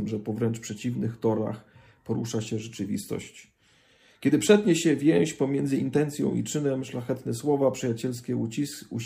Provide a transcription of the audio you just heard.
że po wręcz przeciwnych torach porusza się rzeczywistość. Kiedy przetnie się więź pomiędzy intencją i czynem, szlachetne słowa, przyjacielskie